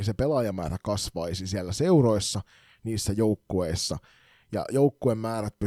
se pelaajamäärä kasvaisi siellä seuroissa, niissä joukkueissa – ja joukkueen määrät